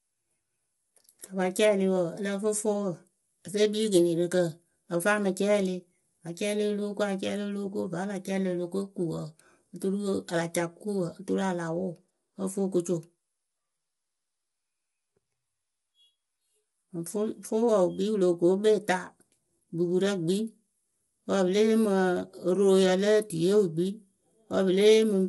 Pɨ pa cɛɛlɩ wǝǝ ǝ lǝ fɨ fʊʊwǝ ǝ fɨ ekpii rɨ kinirikǝ ǝ fɨ a mɨ cɛɛlɩ acɛɛlɩ o lóo ko acɛɛlɩ o lóo ko vǝ́ a la cɛɛlɩ o lo ko ku wǝǝ oturu a la ca kuwǝ oturu a la wʊʊ ǝ fɨ oko co. fʊʊwǝ wɨ kpii wɨ loo ko kpeta bupurǝ gbii wǝ pɨ lée yee